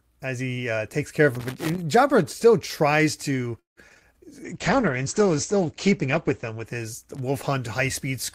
as he uh, takes care of him, but Jabra still tries to counter and still is still keeping up with them with his wolf hunt high speed